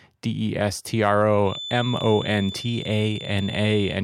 D E S T R O M O N T A N A. And